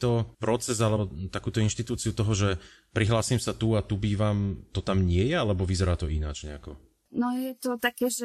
proces alebo takúto inštitúciu toho, že prihlásim sa tu a tu bývam, to tam nie je, alebo vyzerá to ináč nejako? No je to také,